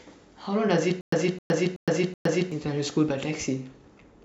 How Long Does IT International School By Taxi